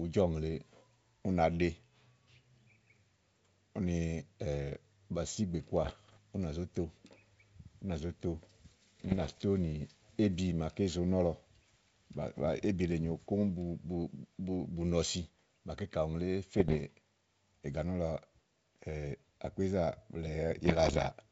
ùú jɔ ùŋle ú nàá ɖe úni bà sí ìgbè kɔà ú nà zó to, ú nà zó to, ú nà tó nì ébi màaké zo nɔ̀lɔ ébile nyòo kóŋ bo bo bu nɔsi màaké ka ùŋle èé fenè ègà nɔ̀lɔ àkpé zà blɛ̀ɛ i lazà,